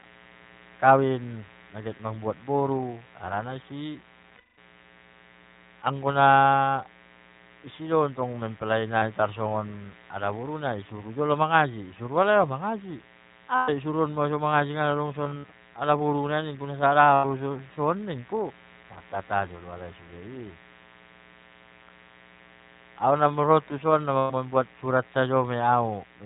kawin nagiot mambuat boru, harana isi anggo na isi ontong mempelai adoboru nai isuru halai mangaji, ado suru on muyu au mangaji nang na adong son daboru ku ningku, martat ma alai i au naro tuson nagiot mambuat surat nikah